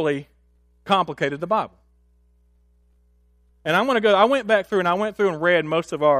complicated the Bible. And I'm going to go, I went back through and I went through and read most of our